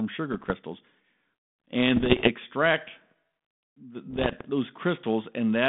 sugar crystals. And they extract th- that those crystals and